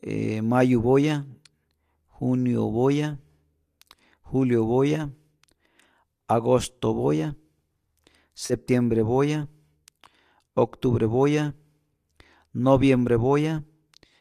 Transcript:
e mayo boya junio boya julio boya agosto boya septiembre boya octubre boya noviembre boya